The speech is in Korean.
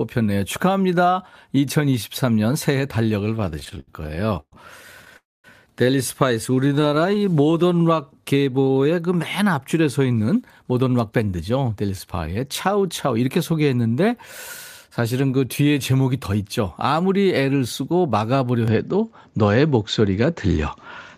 뽑혔네요. 축하합니다. 2023년 새해 달력을 받으실 거예요. 델리 스파이스 우리나라 이 모던 락 계보의 그 맨 앞줄에 서 있는 모던 락 밴드죠. 델리 스파이의 차우차우 이렇게 소개했는데 사실은 그 뒤에 제목이 더 있죠. 아무리 애를 쓰고 막아보려 해도 너의 목소리가 들려. 네.